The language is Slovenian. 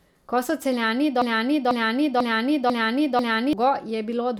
Ko so Celjani žogo, je bilo